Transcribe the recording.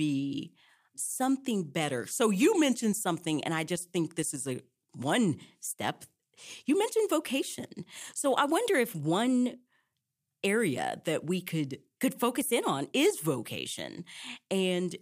be something better so you mentioned something and i just think this is a one step you mentioned vocation so i wonder if one area that we could could focus in on is vocation and